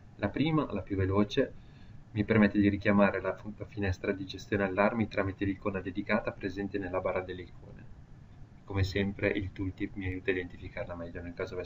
La prima, la più veloce, mi permette di richiamare la finestra di gestione allarmi tramite l'icona dedicata presente nella barra delle icone. Come sempre il tooltip mi aiuta a identificarla meglio nel caso avessi